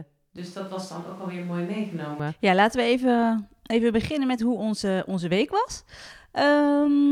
Dus dat was dan ook alweer mooi meegenomen. Ja, laten we even, even beginnen met hoe onze, onze week was. Ehm,